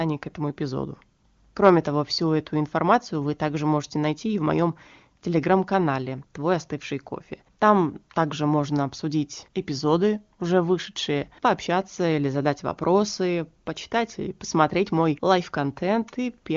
к этому эпизоду. Кроме того, всю эту информацию вы также можете найти и в моем телеграм-канале «Твой остывший кофе». Там также можно обсудить эпизоды, уже вышедшие, пообщаться или задать вопросы, почитать и посмотреть мой лайв-контент и